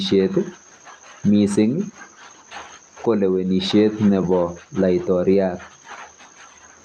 missing' ko lewenishet nepo laiktoriat.